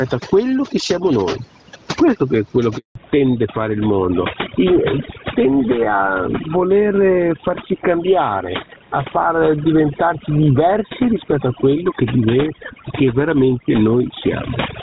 a quello che siamo noi. Questo è quello che tende a fare il mondo. tende a voler farci cambiare, a far diventarci diversi rispetto a quello che, dive, che veramente noi siamo.